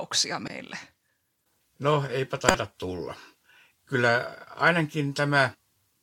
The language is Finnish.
meille? No eipä taida tulla kyllä ainakin tämä